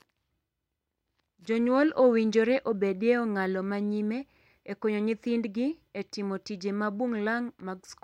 Jonyuol owinjore obedie e ong'ala ma nyime e konyo nyithindgi e timo tije mabuglang' mag